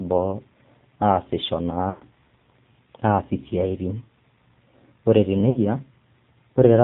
eboo aasisho naa aas isiaitin. Ore etiu neijia ore